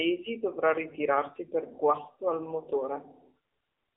Alesi dovrà ritirarsi per guasto al motore.